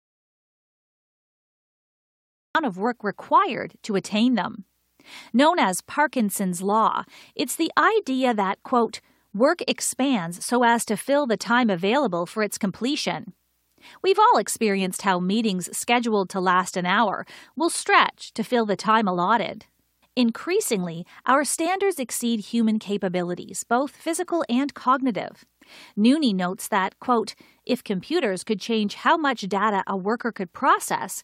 amount of work required to attain them. Known as Parkinson's Law, it's the idea that, quote, work expands so as to fill the time available for its completion. We've all experienced how meetings scheduled to last an hour will stretch to fill the time allotted. Increasingly, our standards exceed human capabilities, both physical and cognitive. Nooney notes that, quote, if computers could change how much data a worker could process,